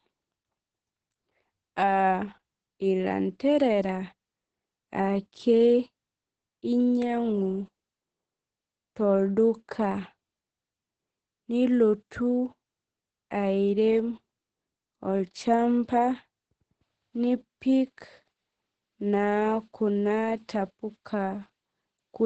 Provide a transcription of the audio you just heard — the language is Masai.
uh ilanterera ake inyiang'u tolduka nilotu airem olchamba nipik naa kuna tapuka